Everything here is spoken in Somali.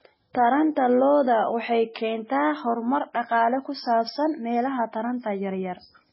Taranta lo'da lo'da waxay keentay horumar dhaqaale oo ku saabsan meelaha taranta yar yar.